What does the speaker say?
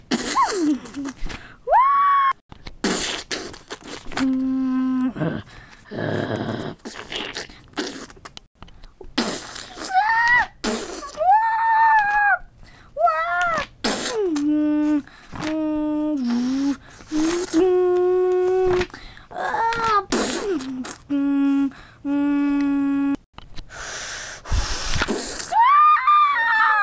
what? 嗯嗯，